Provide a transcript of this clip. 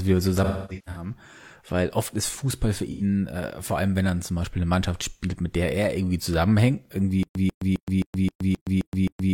wir zusammen gesehen haben. Weil oft ist Fußball für ihn, äh, vor allem wenn dann zum Beispiel eine Mannschaft spielt, mit der er irgendwie zusammenhängt, irgendwie